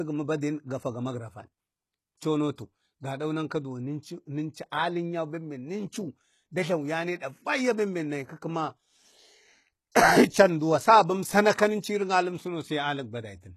səgə ma bade gafaga magarəvan, Ʒmchono atu, gaɗau nanka nənchi alən yau bembe na nunchu da jlawiya ɗavayya, benbe naiki be ka kəma chanduwa səban sanaka nunchu aləmsuno, sai alək badaitən